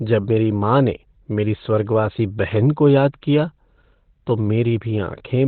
जब मेरी माँ ने मेरी स्वर्गवासी बहन को याद किया तो मेरी भी आँखें